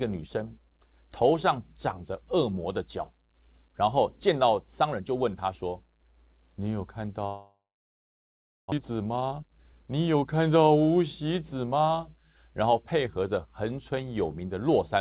个女生头上长着恶魔的角，然后见到商人就问他说：“你有看到子吗？”你有看到无喜子吗？然后配合着横村有名的落山